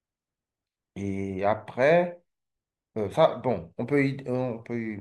Et après. Euh, ça, bon, on peut y, on peut